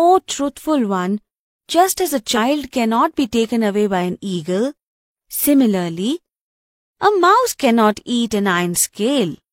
O truthful one, just as a child cannot be taken away by an eagle, similarly, a mouse cannot eat an iron scale.